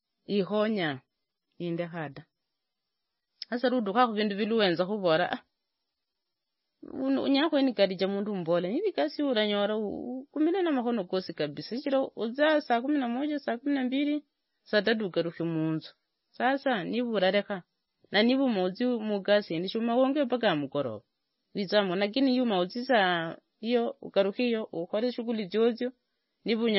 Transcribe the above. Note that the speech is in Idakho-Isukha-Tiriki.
Inyonya indekha da, sasa rwa uduka kuvindu vila uhenzako ovara a, unyakuenivurage mundu ummbole niva igasi iye uranyora ugumiri namakono gosi kabisa shijira uziza saa kumi na moja, saa kumi na mbili, saa tatu ugarukia munzu. sasa niva urareka, na niva muzie mugasi yinde si mohongehe paka amugorova wizamu. Lakini iyi muzie saa hio, ugarukiyo ukore zishughuli zizio, niva